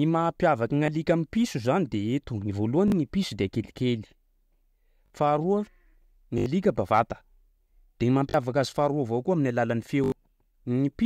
mampiavaka gny alika am'piso zany de eto: ny voalohany ny piso de kelikely, faharoa ny alika bavata. De ny mampiavaka azy faharoa avao koa amin'ny alalan'ny feo gny